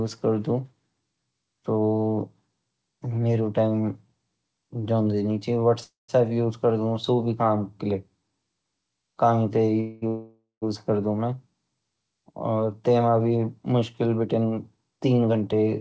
यूज़ करदू तो मेरो टाइम जांदी च व्हाट्सप्प यूज़ करदू सो भी काम के लिए काम ते ही यूज़ करदू और ते मा भी मुश्किल बिटन तीन घंटे